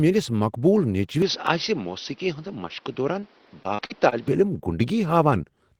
میٛٲنس مقبوٗل نیٚچوِس ٲسہِ موسیقی ہنٛز مشقہ دوران باقٕیہ طٲلبہ علم غُنڈٕگی ہاوان